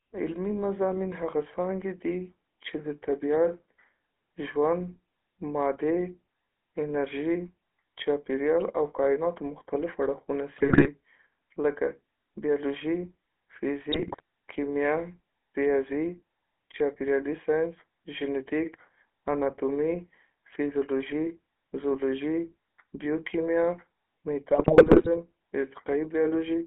.علمي مضامین هغه څانګې دي چې د طبیعت، ژوند، مادې، انرژۍ، چاپېریال، او کایناتو مختلف اړخونه څېړي .لکه: بیولوژي، فزیک، کیمیا، ریاضي، چاپېریالي ساینس، ژنتیک، اناتومي، فیزیولوژي، زولوجي، بیوکیمیا، میتابولیزم، ارتقايي بیولوژي